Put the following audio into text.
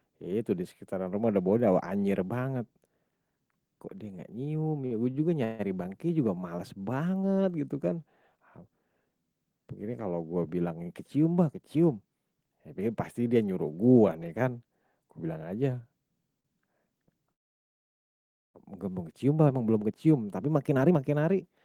Itu disekitaran rumah udah bodoh, anyir banget. Kok dia gak nyium ya gue juga nyari bangke, juga males banget gitu kan. Ini kalau gue bilang, kecium bah, kecium. Pasti dia nyuruh gue nih kan. Gue bilang aja. Gak mau kecium bah, emang belum kecium. Tapi makin hari makin hari,